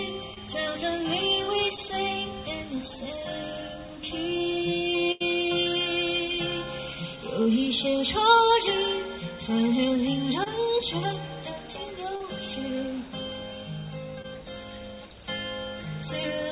me we say i 造成你微 s 变得心。有一些错觉，反而令人觉得挺有趣。To